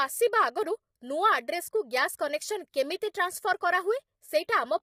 ଆସିବା ଆଗରୁ ନୂଆ ଆଡ୍ରେସ୍‌କୁ ଗ୍ୟାସ୍ କନେକ୍ସନ୍ କେମିତି ଟ୍ରାନ୍ସଫର୍ କରାହୁଏ ସେଇଟା ଆମ